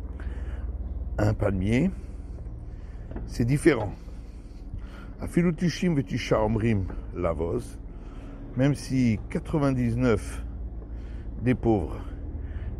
un palmier, c'est différent. Afilutushim vetusha omrim lavos, même si 99 des pauvres